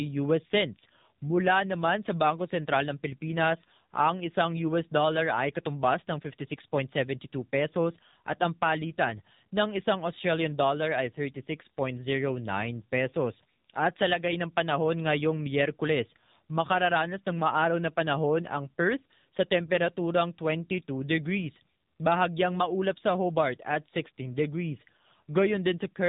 US cents. Mula naman sa Bangko Sentral ng Pilipinas, ang isang US dollar ay katumbas ng 56.72 pesos at ang palitan ng isang Australian dollar ay 36.09 pesos. At sa lagay ng panahon ngayong Miyerkules, makararanas ng maaraw na panahon ang Perth sa temperaturang 22 degrees, bahagyang maulap sa Hobart at 16 degrees, gayon din sa